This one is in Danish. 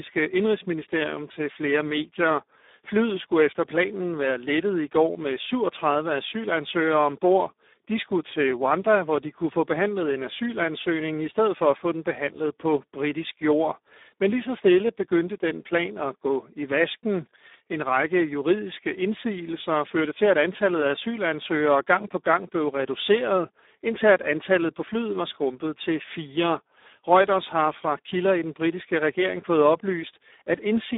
britiske indrigsministerium til flere medier. Flyet skulle efter planen være lettet i går med 37 asylansøgere ombord. De skulle til Rwanda, hvor de kunne få behandlet en asylansøgning, i stedet for at få den behandlet på britisk jord. Men lige så stille begyndte den plan at gå i vasken. En række juridiske indsigelser førte til, at antallet af asylansøgere gang på gang blev reduceret, indtil at antallet på flyet var skrumpet til fire. Reuters har fra kilder i den britiske regering fået oplyst, at